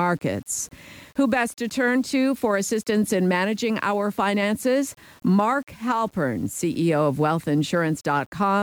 markets. Who best to turn to for assistance in managing our finances? Mark Halpern, CEO of wealthinsurance.com,